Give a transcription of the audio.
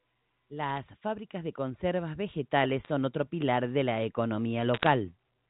Las fábricas de conservas vegetales son otro pilar de la economía local.